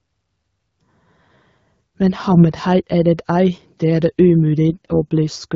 Men hammerhai eller ei - det er umulig å bli